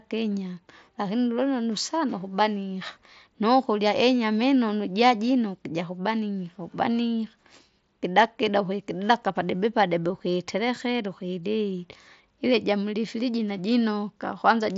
inyama, lakini lonunu sana ukubaniha, nukurya inyama inonu jajinuke jakubaniha ubaniha. Kidakida wikididaka padebe padebe ukiterekera ukirirya, ile jamulifiriji najinoka, kwanza